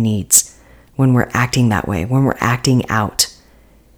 needs when we're acting that way, when we're acting out.